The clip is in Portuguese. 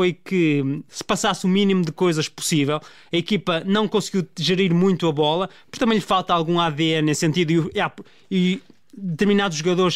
que hum, se passasse o mínimo de coisas possível. A equipa não conseguiu gerir muito a bola, porque também lhe falta algum ADN nesse sentido e, e determinados jogadores